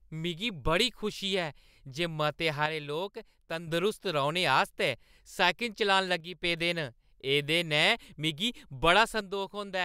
मिगी बड़ी खुशी ऐ जे मते हारे लोक तंदरुस्त रौह्‌ने आस्तै साइकल चलान लगी पेदे न । एह्दे नै मिगी बड़ा संदोख होंदा